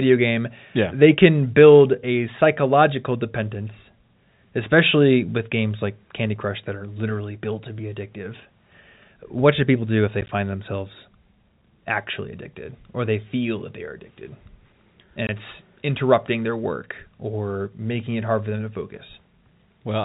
video game, yeah. they can build a psychological dependence, especially with games like Candy Crush that are literally built to be addictive. What should people do if they find themselves actually addicted or they feel that they are addicted and it's interrupting their work or making it hard for them to focus? Well,